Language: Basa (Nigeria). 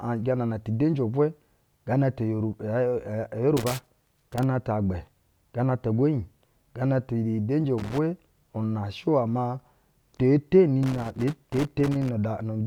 ganana tu udenji vwɛ, gana to oyoru ɛɛu ɛyeruba, gana ta ɛgbu, gana ta ɛgwonyi, gana te edenji vɛnɛ, una shɛ iwɛ maa, tee teni na tee teni nuda udenji